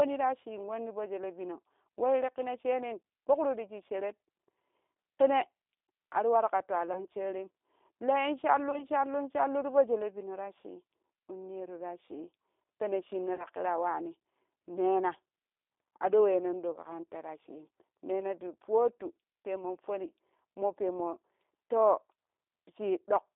koni ta shii in won ni fo jele bino wa yiru kine shin wa tukrufi shii shereb kine ari waru ka twarens sherim layne shallon shallu shallu ti po jele bino ta shii in meru ru shi pene shinno kira wani mena ado wenan dan kan te rashin ma na bi tottu pemori toni pemo to shi ɗok